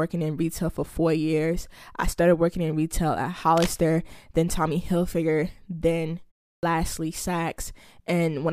working in retail for four years. I started working in retail at Hollister, then Tommy Hilfiger, then Lastly, Saks. And when